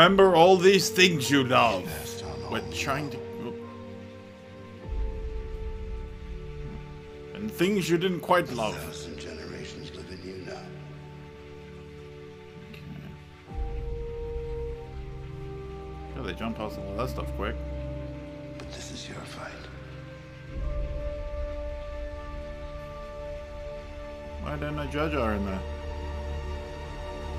remember all these things you love. We're trying to... And things you didn't quite love. A thousand generations live in you now. Okay. Yeah, oh, they jump past all that stuff quick. But this is your fight. Why didn't I judge her in there?